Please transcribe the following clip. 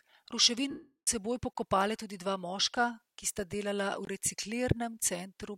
Ruševine seboj pokopale tudi dva moška, ki sta delala v reciklirnem centru